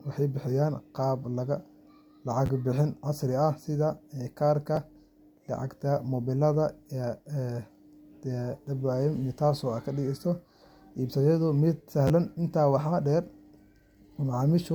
waxay bixiyaan qaab lacag-bixin casri ah sida kaarka, lacagta mobilada iwm, taasoo ka dhigaysa iibsashada mid sahlan. Intaa waxaa dheer, macaamiisha